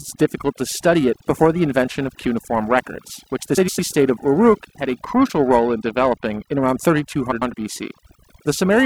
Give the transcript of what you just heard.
it's difficult to study it before the invention of cuneiform records, which the city state of Uruk had a crucial role in developing in around 3200 BC. The Sumerians